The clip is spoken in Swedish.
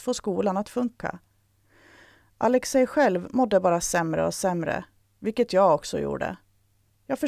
få skolan att funka. Alexej själv mådde bara sämre och sämre, vilket jag också gjorde. Jag